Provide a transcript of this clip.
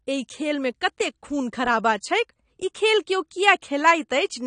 एहि खेलमे कतेक खून खराबा छैक। ई खेल क्यौ किएक खेलाइत अछि,